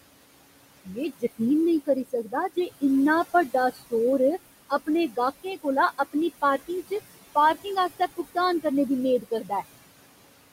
में जकीन नेईं करी सकदा जे इन्ना बड्डा स्टोर अपने गाह्कें कोला अपनी पार्किंग च पार्किंग आस्तै भुगतान करने दी मेद करदा ऐ!